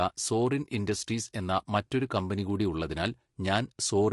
സോറിൻ Industries എന്ന മറ്റൊരു company കൂടി ഉള്ളതിനാൽ ഞാൻ സോറിൻ